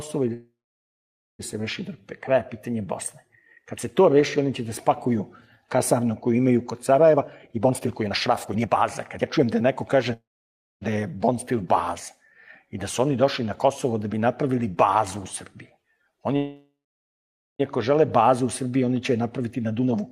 Kosova i da se reši do kraja pitanje Bosne. Kad se to reši, oni će da spakuju uh, kasarnu koju imaju kod Sarajeva i Bonstil koji je na šraf, koji nije baza. Kad ja čujem da neko kaže da je Bonstil baza i da su oni došli na Kosovo da bi napravili bazu u Srbiji. Oni ako žele bazu u Srbiji, oni će je napraviti na Dunavu,